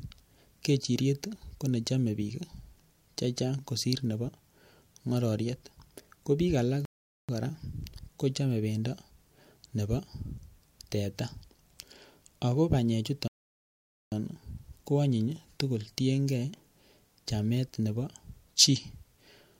kechiriet ko ne chome bik chechang kosir nebo ngororiet ko bik alak kora kochome bendo nebo teta ago banyechuton koanyiny tugul tienge chamet nebo chi